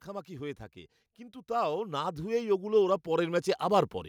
মাখামাখি হয়ে থাকে, কিন্তু তাও না ধুয়েই ওগুলো ওরা পরের ম্যাচে আবার পরে।